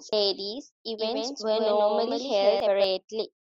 Ladies events were normally held separately.